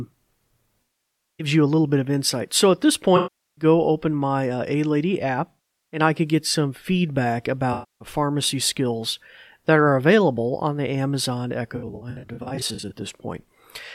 gives you a little bit of insight. So at this point, go open my uh, A Lady app and I could get some feedback about pharmacy skills that are available on the Amazon Echo line of devices at this point.